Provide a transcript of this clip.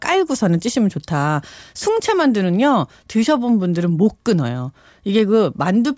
깔고서는 찌시면 좋다. 숭채 만두는요 드셔본 분들은 못 끊어요. 이게 그 만두피의